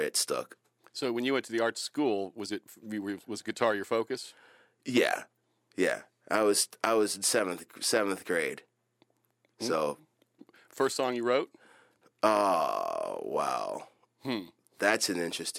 it stuck. So when you went to the art school, was it was guitar your focus? Yeah, yeah. I was I was in seventh seventh grade. Hmm. So, first song you wrote? Oh wow, hmm. that's an interesting